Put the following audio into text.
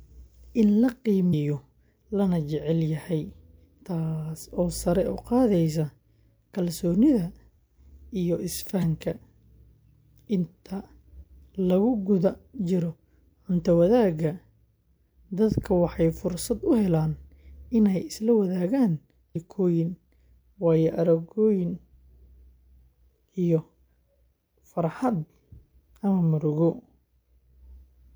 in la qiimeeyo lana jecel yahay, taasoo sare u qaadeysa kalsoonida iyo isfahanka. Inta lagu guda jiro cunto wadaagga, dadka waxay fursad u helaan inay isla wadaagaan sheekooyin, waaya-aragnimooyin, iyo farxad ama murugo,